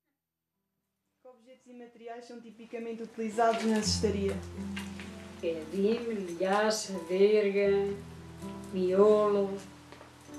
Que objetos e materiais são tipicamente utilizados na cestaria? Dim, é lhaça, verga, miolo,